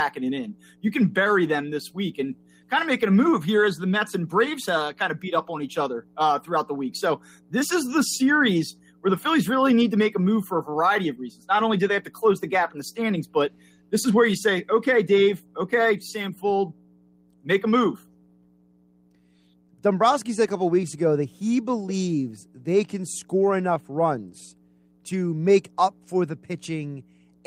packing it in. You can bury them this week and kind of making a move here as the Mets and Braves uh, kind of beat up on each other uh, throughout the week. So this is the series where the Phillies really need to make a move for a variety of reasons. Not only do they have to close the gap in the standings, but this is where you say, okay, Dave, okay, Sam Fuld, make a move. Dombrowski said a couple weeks ago that he believes they can score enough runs to make up for the pitching